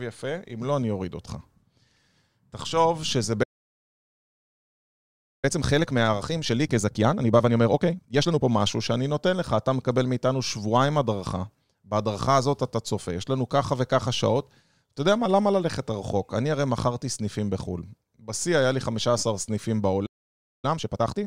יפה, אם לא, אני אוריד אותך. תחשוב שזה בעצם חלק מהערכים שלי כזכיין, אני בא ואני אומר, אוקיי, יש לנו פה משהו שאני נותן לך, אתה מקבל מאיתנו שבועיים הדרכה, בהדרכה הזאת אתה צופה, יש לנו ככה וככה שעות. אתה יודע מה, למה ללכת רחוק? אני הרי מכרתי סניפים בחו"ל. בשיא היה לי 15 סניפים בעולם שפתחתי,